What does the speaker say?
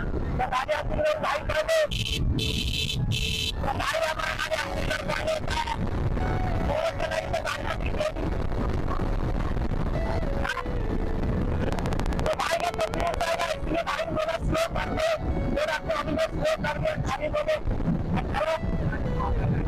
গাড়ি আপনি বাইক করে